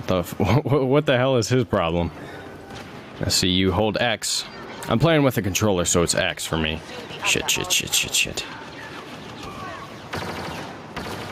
the what the hell is his problem? I see you hold X. I'm playing with a controller, so it's X for me. Shit, shit, shit, shit, shit.